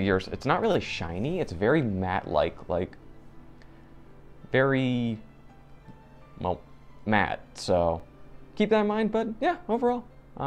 figures, it's not really shiny, it's very matte-like, like very well, mad. So keep that in mind, but yeah, overall,